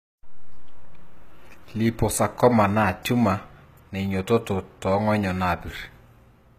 Liposarcoma naa tumor neinyototo tongonyo napir.